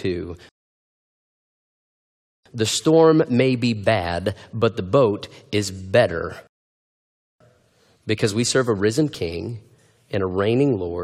too. The storm may be bad, but the boat is better, because we serve a risen king and a reigning Lord